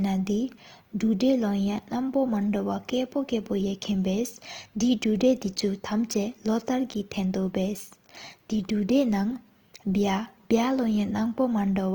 དུག་ལོ་ཡོང་ནམ་སྨོ་མང་དབོ། ཀེཔོ་ཀེཔོ་ཡེག་ཧེན་བཞེས། དེ་དུག་ལོ་དེ་ཆུ་ཐམ་ཆེའ། ལོ་ཐར་གི་ཐེན་དོ་བཞེས། དེ་དུག་ལོ་ནང་བྱ། བྱ་ལོ་ཡོང་ནམ་སྨོ་མང་དབོ་ཡེག་ཧེན་བྱ།